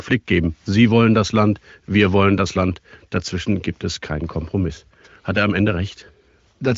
Konflikt geben. Sie wollen das Land, wir wollen das Land. Dazwischen gibt es keinen Kompromiss. Hat er am Ende recht?